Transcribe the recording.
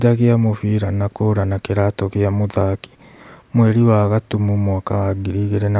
gĩa mũbira na kũra na kĩratu gĩa mũthaki ,mweri wa gatumu mwaka wa ngiri igĩrĩ na